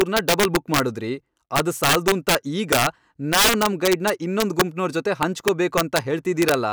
ಟೂರ್ನ double book ಮಾಡುದ್ರಿ, ಅದ್ ಸಾಲ್ದೂಂತ ಈಗ ನಾವ್ ನಮ್ ಗೈಡ್ನ ಇನ್ನೊಂದ್ ಗುಂಪ್ನೋರ್ ಜೊತೆ ಹಂಚ್ಕೊಬೇಕು ಅಂತ್ ಹೇಳ್ತಾ ಇದೀರಲ,